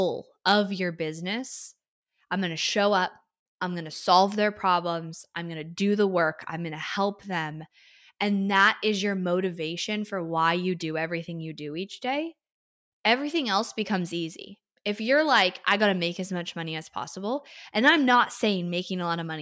goal of your business, I'm going to show up, I'm going to solve their problems. I'm going to do the work. I'm going to help them. And that is your motivation for why you do everything you do each day. Everything else becomes easy. If you're like, I got to make as much money as possible, and I'm not saying making a lot of money